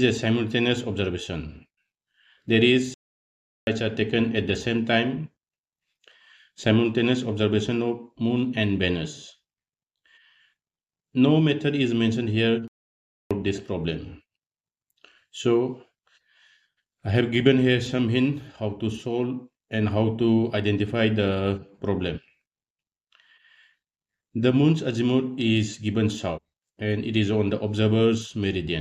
a simultaneous observation. There is sides are taken at the same time. Simultaneous observation of Moon and Venus. No method is mentioned here solve this problem. So I have given here some hint how to solve and how to identify the problem. The moon's azimuth is given south and it is on the observer's meridian.